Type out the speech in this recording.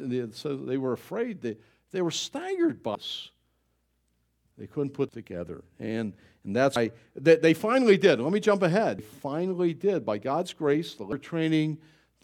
so they were afraid. They, they were staggered by this. They couldn't put together. And, and that's why they, they finally did. Let me jump ahead. finally did. By God's grace, the last of training,